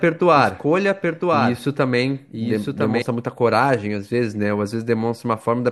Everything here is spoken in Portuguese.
escolha perdoar. E isso também de- demonstra muita coragem, às vezes, né? Ou às vezes demonstra uma forma da